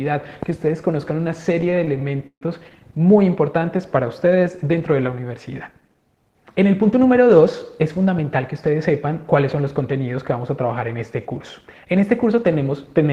que ustedes conozcan una serie de elementos muy importantes para ustedes dentro de la universidad. En el punto número 2 es fundamental que ustedes sepan cuáles son los contenidos que vamos a trabajar en este curso. En este curso tenemos,